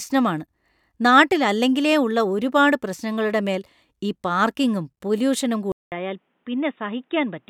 പ്രശ്നമാണ്. നാട്ടിൽ അല്ലെങ്കിലേ ഉള്ള ഒരുപാട് പ്രശ്നങ്ങളുടെ മേൽ ഈ പാർക്കിങ്ങും പൊലൂഷനും കൂടിയായാൽ പിന്നെ സഹിക്കാൻ പറ്റില്ല.